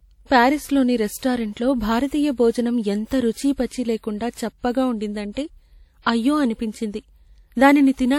పారిస్లోని రెస్టారెంట్లో భారతీయ భోజనం ఎంత రుచీపచీ లేకుండా చప్పగా ఉండిందంటే, అయ్యో అనిపించింది. దానిని